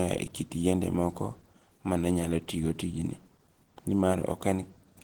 mayae e kit yiende moko manenyalo timo tijini, ni mar ok en